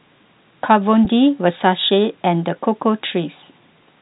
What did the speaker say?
Kat Von D Versace and the Cocoa Trees